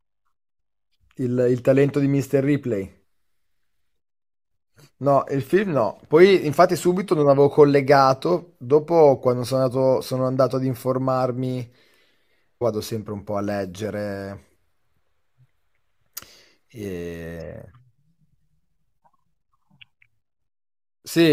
Il, il talento di Mr. Ripley. No, il film no. Poi, infatti, subito non avevo collegato. Dopo, quando sono andato, sono andato ad informarmi, vado sempre un po' a leggere. E- Sì,